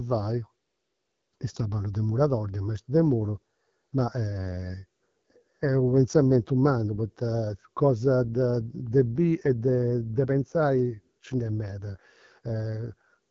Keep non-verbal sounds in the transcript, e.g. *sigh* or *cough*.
fai, is traballus de muradoris, de maistus de muru, ma è *hesitation* est u' penzamentu mannu poita cosas de biri e de pentzai nci nd'est meda.